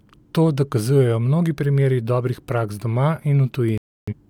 To dokazujejo mnogi primeri dobrih praks doma in v tujini.